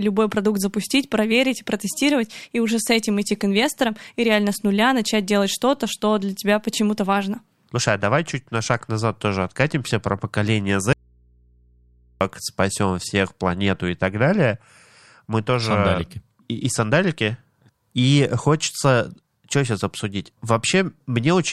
любой продукт запустить, проверить, протестировать, и уже с этим идти к инвесторам и реально с нуля начать делать делать что-то, что для тебя почему-то важно. Слушай, а давай чуть на шаг назад тоже откатимся про поколение Z, impact, спасем всех, планету и так далее. Мы тоже... Сандалики. И, и сандалики. И хочется что сейчас обсудить? Вообще, мне очень